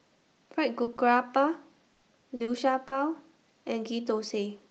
Fried Liu Sha Bao and Ghee Thosai